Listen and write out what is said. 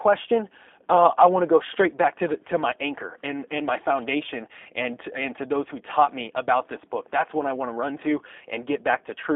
question, uh, I want to go straight back to the, to my anchor and, and my foundation and to, and to those who taught me about this book. That's when I want to run to and get back to truth